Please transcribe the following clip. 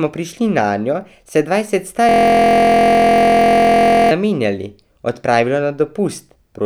prišli nanjo, se je dvajset starih zamenjali, odpravilo na dopust